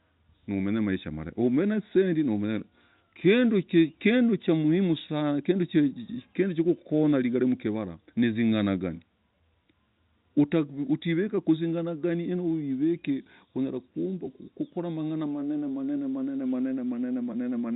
naumeny maisha malaii, naumeny kindu kindii, kinduu. chamuimm. sana. kinduu. chakukonyah mligarii mkivarah. nizing'anani utativikah mzing'ananani. saigin. no ivek unyalah kukukolah mang'ana manene, manene, manene manene manene manene manene manene manene